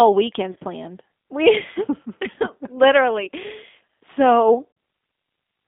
whole weekend planned. We literally. So